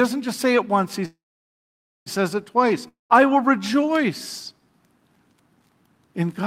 doesn't just say it once, he says it twice. I will rejoice in God